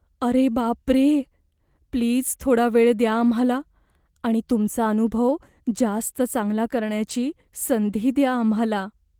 अरे बापरे... प्लीज थोडा वेळ द्या आम्हाला आणि तुमचा अनुभव जास्त चांगला करण्याची संधी द्या आम्हाला.